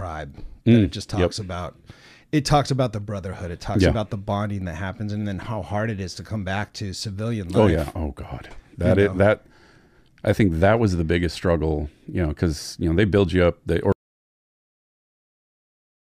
Tribe. Mm, it just talks yep. about it talks about the brotherhood. It talks yeah. about the bonding that happens, and then how hard it is to come back to civilian oh, life. Oh yeah. Oh god. That it that. I think that was the biggest struggle, you know, because you know they build you up, they or